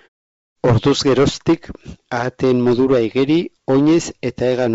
Orduz geroztik, ahateen modura igeri, oinez eta hegan